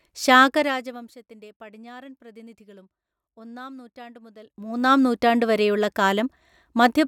ശാകരാജവംശത്തിൻ്റെ പടിഞ്ഞാറൻപ്രതിനിധികളും, ഒന്നാംനൂറ്റാണ്ടുമുതൽ മൂന്നാംനൂറ്റാണ്ടുവരെയുള്ള കാലം